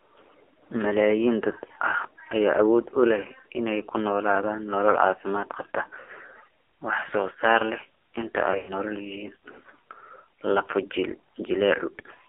Malaayiin dad ah ayaa awood u leh in ay ku noolaadaan nolol caafimaad qabta, wax soo saar leh inta ay la nool yihiin lafo-jileecu.